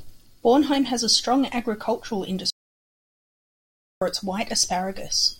Bornheim has a strong agricultural industry its white asparagus.